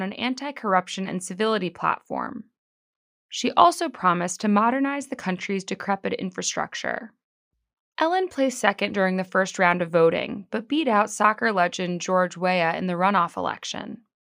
an anti corruption and civility platform. She also promised to modernize the country's decrepit infrastructure. Ellen placed second during the first round of voting, but beat out soccer legend George Weah in the runoff election.